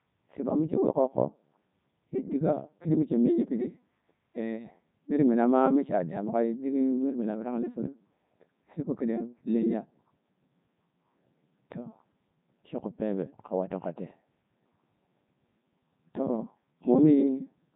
mike we khukko yi ɗiggga phi ɗi mike mengi phidi eh. iri mmana ma mike a damu ka yi digga miri mina bhirag ni sun seko khedeg lenya toh ke ku phebe watun kafe toh momi